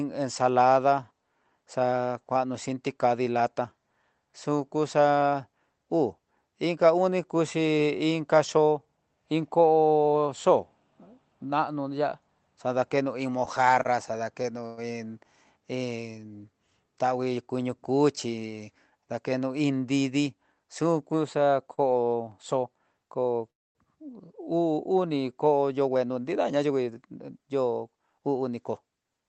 ensalada xa kuano xhi ti kano lata xukuxa'a uu, inka uni kuxhi inka yoo inn koo yo'o nano ya xadakeno mojarra dakeno iin, iin tangui koño cuchi dakeno iin didi xuyu xa'á, kóo xo'ó ko uu uni koo yo ngueno nrida ñanguini yuu uni kó.